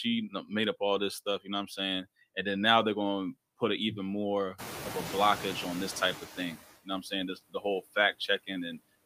She made up all this stuff, you know what I'm saying? And then now they're gonna put an even more of a blockage on this type of thing. You know what I'm saying? This the whole fact checking and